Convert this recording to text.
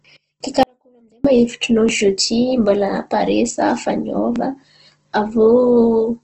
Ke ma hevitry nô ziôty mbala pare sa fa niova? Avô